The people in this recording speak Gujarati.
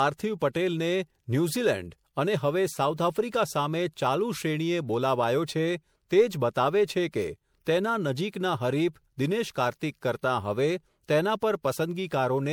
પાર્થિવ પટેલ ને, ન્યુઝીલેન્ડ અને હવે, સાઉથ આફ્રિકા સામે, ચાલુ શ્રેણીએ બોલાવાયો છે, તે જ બતાવે છે કે, તેના નજીકના હરિફ, દિનેશ કાર્તિક કરતા હવે, તેના પર પસંદગીકારોને